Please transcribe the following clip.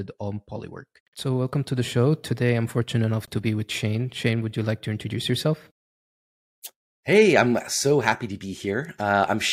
on Polywork. So, welcome to the show. Today, I'm fortunate enough to be with Shane. Shane, would you like to introduce yourself? Hey, I'm so happy to be here. Uh, I'm